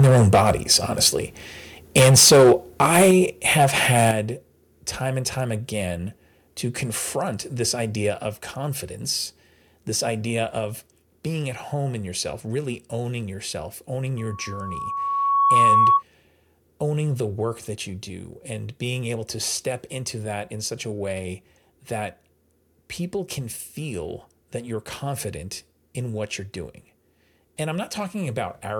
their own bodies, honestly. And so I have had time and time again to confront this idea of confidence, this idea of being at home in yourself, really owning yourself, owning your journey, and owning the work that you do, and being able to step into that in such a way that people can feel that you're confident in what you're doing. And I'm not talking about